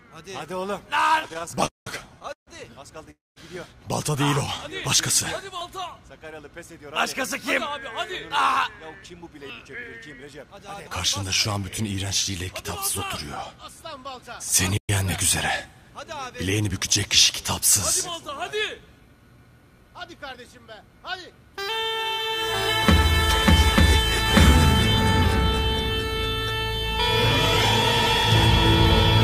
Hadi. Hadi oğlum. Lan. Hadi Hadi. Az kaldı gidiyor. Balta değil o. Ah, hadi. Başkası. Hadi balta. Sakaryalı pes ediyor. Hadi. Başkası kim? Hadi abi hadi. Aa. Ah. Ah. Ya kim bu bileği bükebilir kim Recep? hadi. hadi. Karşında şu an bütün iğrençliğiyle hadi kitapsız balta. oturuyor. Aslan balta. Seni yenmek üzere. Hadi abi. Bileğini bükecek kişi kitapsız. Hadi balta hadi. Hadi kardeşim be. Hadi.